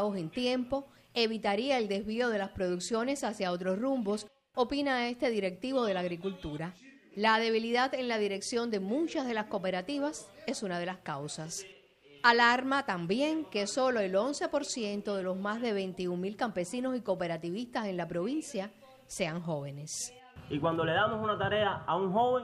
en tiempo, evitaría el desvío de las producciones hacia otros rumbos, opina este directivo de la agricultura. La debilidad en la dirección de muchas de las cooperativas es una de las causas. Alarma también que solo el 11% de los más de 21.000 campesinos y cooperativistas en la provincia sean jóvenes. Y cuando le damos una tarea a un joven,